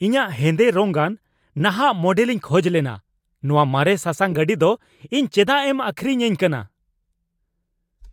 ᱤᱧᱟᱜ ᱦᱮᱸᱫᱮ ᱨᱚᱝᱟᱱ ᱱᱟᱦᱟᱜ ᱢᱚᱰᱮᱞᱤᱧ ᱠᱷᱚᱡ ᱞᱮᱱᱟ ᱾ ᱱᱚᱣᱟ ᱢᱟᱨᱮ ᱥᱟᱥᱟᱝ ᱜᱟᱹᱰᱤ ᱫᱚ ᱤᱧ ᱪᱮᱫᱟᱜ ᱮᱢ ᱟᱹᱠᱷᱨᱤᱧ ᱟᱹᱧ ᱠᱟᱱᱟ ᱾